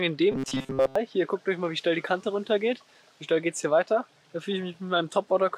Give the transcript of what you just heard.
in dem tiefen Bereich, hier guckt euch mal, wie schnell die Kante runtergeht. Wie schnell geht's hier weiter. Da fühle ich mich mit meinem Topwater-Köder